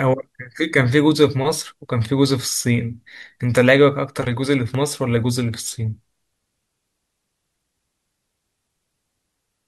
كان في كان في جزء في مصر وكان في جزء في الصين انت اللي عجبك اكتر الجزء اللي في مصر ولا الجزء اللي في الصين